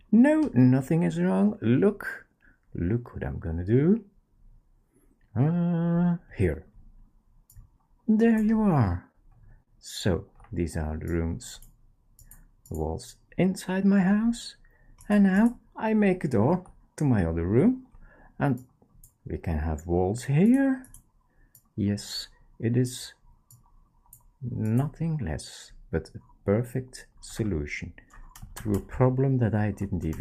No, nothing is wrong. Look. Look what I'm gonna do. Uh, here there you are so these are the rooms the walls inside my house and now I make a door to my other room and we can have walls here yes it is nothing less but a perfect solution to a problem that I didn't even